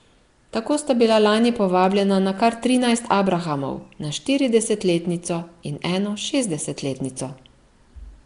Tako sta bila lani povabljena na kar trinajst abrahamov, na štiridesetletnico in eno šestdesetletnico.